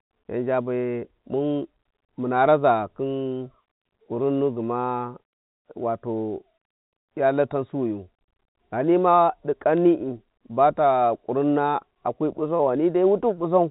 be mun- muna raza khin kurinnu gma ya wato lalan hun suwiyu ghani madi kannina akwai busan ghani dai awuti bu busau